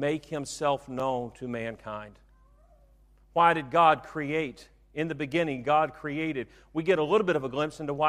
make Himself known to mankind. Why did God create? In the beginning, God created. We get a little bit of a glimpse into why